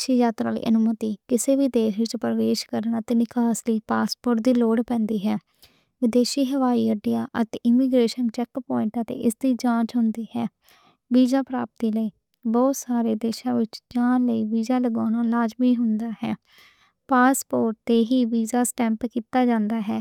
یاترا لئی انومتی۔ کسی وی دیش وچ پرویس کرن دی انومتی تے لکھت اتے پاسپورٹ لوڑ پہندی ہے۔ ودیشی ہوائی اڈے اتے امیگریشن چیک پوائنٹ تے اس لئی جانچ ہوندی ہے۔ ویزا پرابتی لئی بہت سارے دیشاں وچ ویزا لازمی ہوندا ہے۔ پاسپورٹ تے ہی ویزا اسٹیمپ کیتا جاندا ہے۔